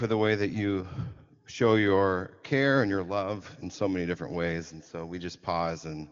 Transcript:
the way that you show your care and your love in so many different ways. And so we just pause and